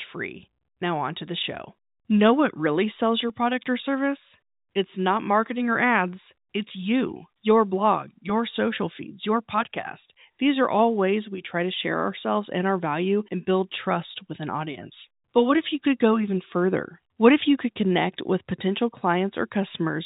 free. Now, on to the show. Know what really sells your product or service? It's not marketing or ads, it's you, your blog, your social feeds, your podcast. These are all ways we try to share ourselves and our value and build trust with an audience. But what if you could go even further? What if you could connect with potential clients or customers